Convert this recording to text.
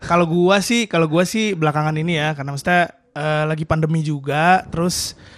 kalau gua sih, kalau gua sih belakangan ini ya, karena mesti uh, lagi pandemi juga, terus